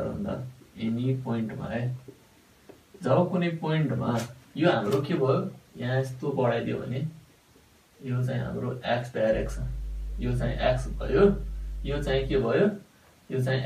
गरौँ त एनी पोइन्टमा है जब कुनै पोइन्टमा यो हाम्रो के भयो यहाँ यस्तो बढाइदियो भने यो चाहिँ हाम्रो एक्स डाइरेक्सन यो चाहिँ एक्स भयो यो चाहिँ के भयो यो चाहिँ